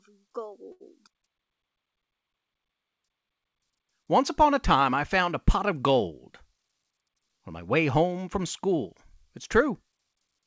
Gold. Once upon a time, I found a pot of gold on my way home from school. It's true.